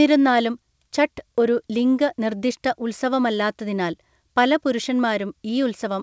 എന്നിരുന്നാലും, ഛഠ് ഒരു ലിംഗ നിർദ്ദിഷ്ട ഉത്സവമല്ലാത്തതിനാൽ പല പുരുഷന്മാരും ഈ ഉത്സവം